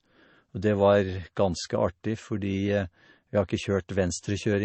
Og det var ganske artig fordi vi har ikke kjørt venstrekjøring